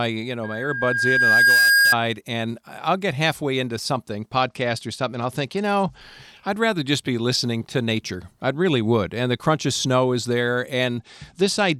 you know, my earbuds in and I go outside and I'll get halfway into something, podcast or something, I'll think, you know, I'd rather just be listening to nature. I really would. And the crunch of snow is there and this idea